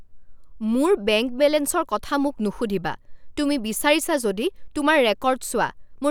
মোৰ বেংক বেলেঞ্চৰ কথা মোক নুসুধিবা। তুমি বিচাৰিছা যদি তোমাৰ ৰেকৰ্ড চোৱা।